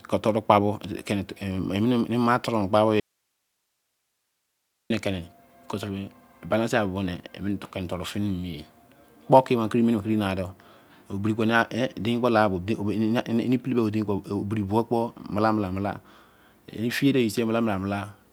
pla- pla kene eforu fini kpoke mene kiri na- doh den kpo tai de dim buo kpo